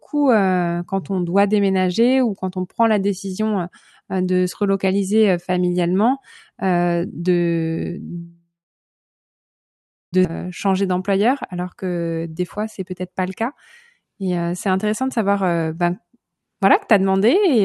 beaucoup, quand on doit déménager ou quand on prend la décision de se relocaliser familialement, de, de changer d'employeur, alors que des fois, c'est peut-être pas le cas. Et c'est intéressant de savoir ben, voilà, que tu as demandé